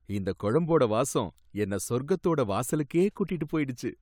இந்தக் குழம்போட வாசம் என்ன சொர்கத்தோட வாசலுக்கே கூட்டிட்டு போயிடுச்சி.